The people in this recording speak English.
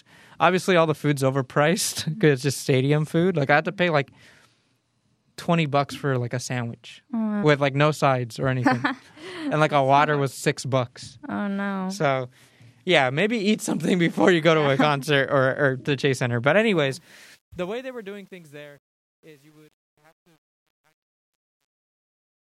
Obviously, all the food's overpriced because it's just stadium food. Like I had to pay like 20 bucks for like a sandwich oh. with like no sides or anything. and like a water was six bucks. Oh no. So yeah, maybe eat something before you go to a concert or, or the Chase Center. But anyways, the way they were doing things there is you would have to uh, either be fully vaxxed to